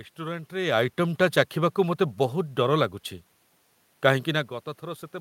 ରେଷ୍ଟୁରାଣ୍ଟରେ ଏ ଆଇଟମଟା ଚାଖିବାକୁ ମତେ ବହୁତ ଡର ଲାଗୁଚି, କାହିଁକିନା ଗତଥର ସେତେ